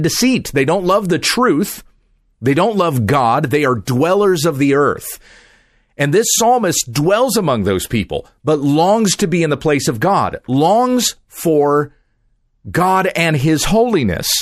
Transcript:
deceit. They don't love the truth. They don't love God. They are dwellers of the earth. And this psalmist dwells among those people, but longs to be in the place of God, longs for God and his holiness.